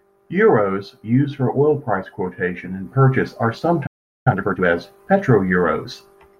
Euros used for oil price quotation and purchase are sometimes referred to as petroeuros.